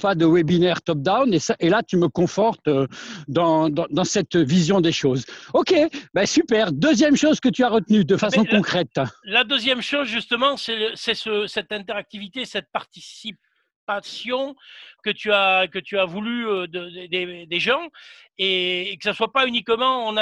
pas de webinaire top-down. Et, là, tu me confortes euh, dans, cette vision des choses. OK, ben, super. Deuxième chose que tu as retenue de façon concrète. La, deuxième chose, justement, c'est cette interactivité, cette participation passion que tu as, que tu as voulu euh, des gens et, que ce ne soit pas uniquement on